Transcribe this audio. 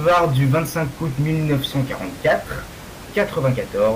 boulevard du vingt-cinq Août mille neuf cent quarante-quatre, quatre-vingt-quatorze,